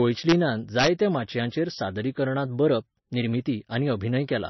कोएचलीनान जायत्या माचयांचेर सादरीकरणांत बरप, निर्मिती आनी अभिनय केला.